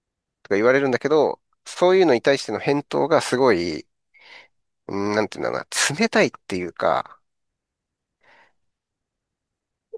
とか言われるんだけど、そういうのに対しての返答がすごい、うんなんていうんだろうな、冷たいっていうか、